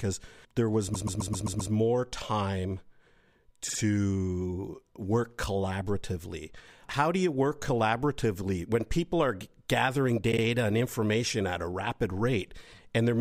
because there was more time to work collaboratively. How do you work collaboratively when people are gathering data and information at a rapid rate and they're